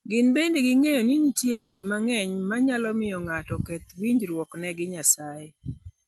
Gin bende ging'eyo ni nitie mang'eny manyalo miyo ng'ato oketh winjruokne gi Nyasaye.